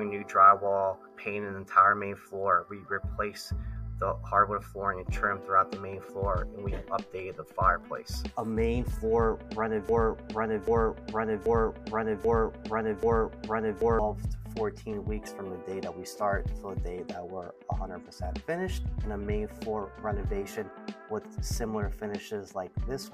new drywall, painted the entire main floor, we replaced the hardwood flooring and trim throughout the main floor, and we updated the fireplace. A main floor renovation 12 to 14 weeks from the day that we start to the day that we're 100% finished. And a main floor renovation with similar finishes like this